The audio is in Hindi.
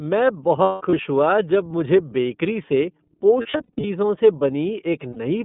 मैं बहुत खुश हुआ जब मुझे बेकरी से पोषक चीज़ों से बनी एक नई